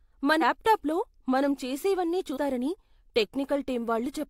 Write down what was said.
మన ల్యాప్టాప్లో మనం చేసేవన్నీ చూస్తారని టెక్నికల్ టీమ్ వాళ్ళు